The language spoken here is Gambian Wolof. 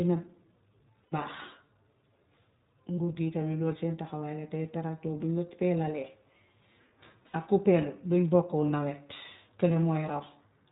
dina baax. Nguur ge tam loolu seen taxawaay la, te taraktor buñ la peelalee ak ku peelut duñ bokku nawet. Kële mooy raw